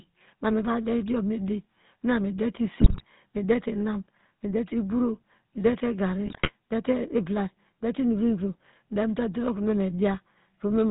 mavadeer idiom midi ivom memo dioma midete inam midete isen medete igbro medete iko bro medete inuvro inuuro mina midate der okonu me mediya iyownuvor ivom